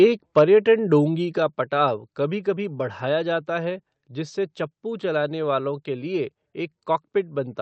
एक पर्यटन डोंगी का पटाव कभी कभी बढ़ाया जाता है जिससे चप्पू चलाने वालों के लिए एक 'कॉकपिट' बनता